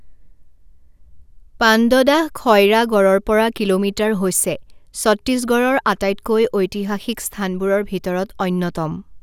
পাণ্ডদাহ খইৰাগড়ৰ পৰা কিলোমিটাৰ হৈছে ছত্তীশগড়ৰ আটাইতকৈ ঐতিহাসিক স্থানবোৰৰ ভিতৰত অন্যতম।